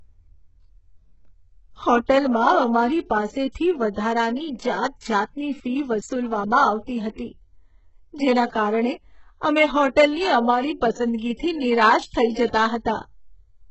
હોટેલમાં અમારી પાસેથી વધારાની જાતજાતની ફી વસૂલવામાં આવતી હતી, જેના કારણે અમે હોટલની અમારી પસંદગીથી નિરાશ થઈ જતા હતા.